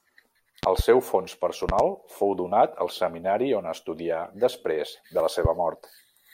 El seu fons personal fou donat al seminari on estudià després de la seva mort.